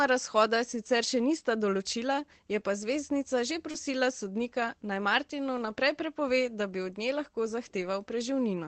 razhoda sicer še nista določila, je pa zvezdnica že prosila sodnika, naj Martinu vnaprej prepove, da bi od nje lahko zahteval preživnino.